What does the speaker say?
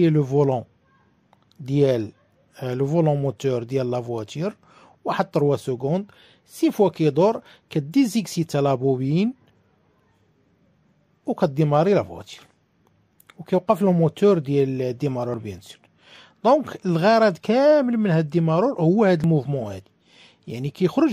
لو فولون ديال آه، لو فولون موتور ديال لا فواتير واحد 3 سكوند سي فوا كيدور كديزيكسي لا بوبين وكديماري لا فواتير وكيوقف لو موتور ديال ديمارور بيان سور دونك الغرض كامل من هاد الديمارور هو هاد الموفمون هادي يعني كيخرج